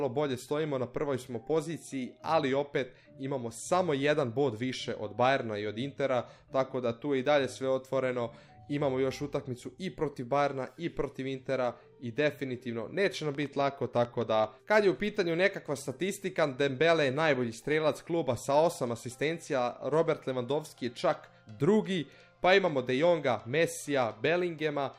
bolje stojimo. Na prvoj smo poziciji, ali opet imamo samo jedan bod više od Bayerna i od Intera, tako da tu je i dalje sve otvoreno imamo još utakmicu i protiv Barna i protiv Intera i definitivno neće nam biti lako, tako da kad je u pitanju nekakva statistika, Dembele je najbolji strelac kluba sa 8 asistencija, Robert Lewandowski je čak drugi, pa imamo De Jonga, Messija, Bellingema,